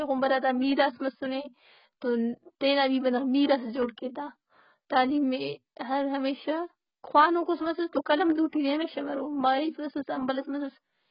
پیغمبرات آ میراث مسنے۔ تو تینا بھی بندغ میراث جوڑ کےتہ تعلیم ئے۔ ہر ہمیشہ خوانوکوس مسُّس تو قلم دوٹی نا ہمیشہ مرو۔ مائِیس مسُّس، امبل ئس مسس۔